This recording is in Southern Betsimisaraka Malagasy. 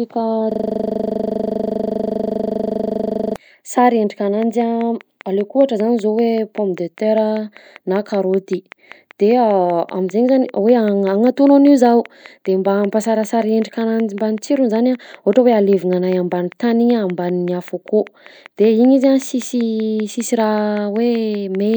sara endrika ananjy a: alaiko ohatra zany zao hoe pomme de terre a na karaoty, de am'zainy zany hoe agna- anatono an'io zaho. De mba hampasarasara endrika ananjy mban'ny tsirony zany a ohatra hoe alevignanahy ambany tagny igny a, ambanin'ny afo akao, de igny izy a sisy sisy raha hoe may